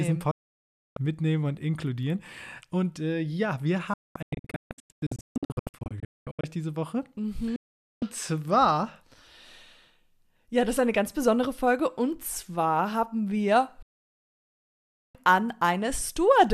diesem mitnehmen und inkludieren. Und äh, ja, wir haben eine ganz besondere Folge für euch diese Woche. Mhm. Und zwar. Ja, das ist eine ganz besondere Folge. Und zwar haben wir an eine Stewardess.